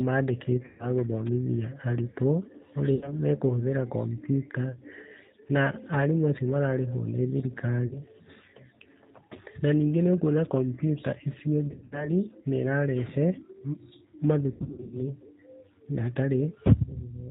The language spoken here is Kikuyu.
mandĩkĩtwo a gũthomithia arutwo ũrĩa mekũhũthĩra kompiuta, na arimũ acio mararĩhwo nĩ thirikari, na ningĩ nĩ ũkuona kompiuta icio thirikari nĩ ĩrarehe mathukuru-inĩ hatarĩ, na hatarĩ marĩhi.